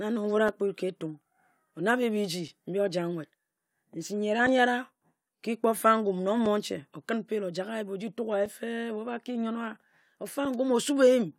na nong wut akpi-o wut ka Etung. Onabe biji mbi ojak nwut. Nyera nyera, nong mon ehe, o-ki fag ngum, o kǝn ejum ojak ayip o-ba ki nyen-o-wa asube eyim.